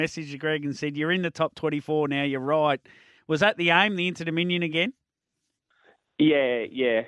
message to Greg and said, "You're in the top 24 now. You're right." Was that the aim, the Inter Dominion again? Yeah, yeah,